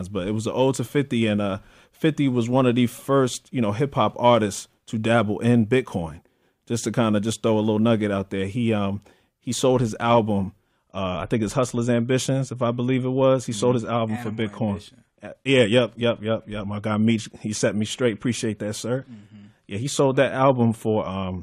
But it was an ode to Fifty, and uh, Fifty was one of the first you know hip hop artists to dabble in Bitcoin. Just to kind of just throw a little nugget out there, he um he sold his album. Uh, I think it's Hustler's Ambitions, if I believe it was. He sold mm-hmm. his album Animal for Bitcoin. Ambition. Yeah, yep, yep, yep, yep. My guy Meach, he set me straight. Appreciate that, sir. Mm-hmm. Yeah, he sold that album for um